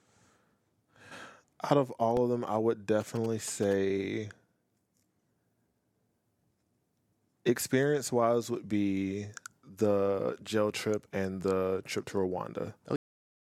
out of all of them, I would definitely say experience wise would be the GEL trip and the trip to Rwanda. Oh